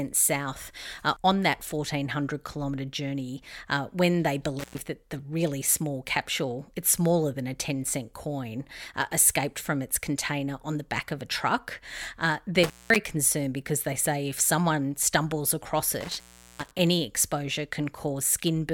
south uh, on that 1400 kilometre journey uh, when they believe that the really small capsule, it's smaller than a 10 cent coin, uh, escaped from its container on the back of a truck. Uh, they're concerned because they say if someone stumbles across any exposure can cause skin